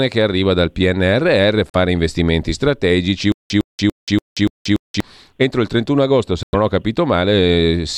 che arriva dal PNRR, fare investimenti investimenti strategici, Entro il 31 agosto, se non ho capito male, eh,